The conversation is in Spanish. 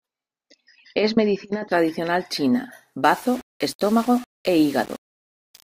Es medicina tradicional china: bazo, estómago e hígado.